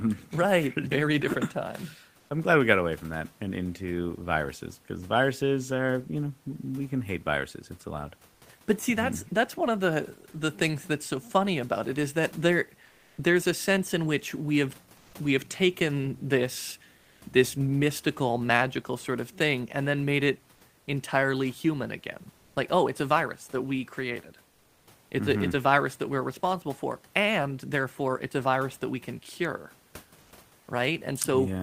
right, very different time. I'm glad we got away from that and into viruses because viruses are, you know, we can hate viruses. It's allowed. But see, that's mm. that's one of the the things that's so funny about it is that there there's a sense in which we have we have taken this this mystical magical sort of thing and then made it entirely human again. Like, oh, it's a virus that we created. It's mm-hmm. a it's mm-hmm. a virus that we're responsible for, and therefore it's a virus that we can cure. Right? And so yeah.